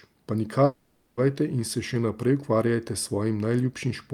pa nikar oklevajte in se še naprej ukvarjajte s svojim najljubšim